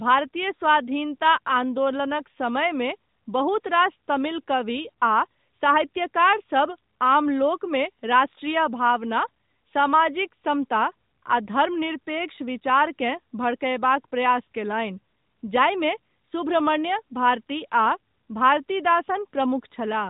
भारतीय स्वाधीनता आन्दोलनक समयमे बहुत रास तमिल कवि आ साहित्यकार सभ आम लोकमे राष्ट्रिय भावना, सामाजिक समता, आ धर्मनिरपेक्ष विचारकेँ भड़कयबाक प्रयास कयलनि, जाहिमे सुब्रह्मण्य भारती आ भारतीदासन प्रमुख छलाह।